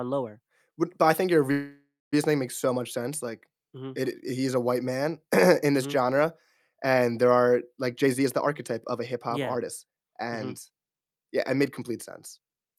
gone lower. But I think your reasoning makes so much sense. Like, mm-hmm. it, it, he's a white man in this mm-hmm. genre, and there are like Jay Z is the archetype of a hip hop yeah. artist, mm-hmm. and mm-hmm. yeah, it made complete sense.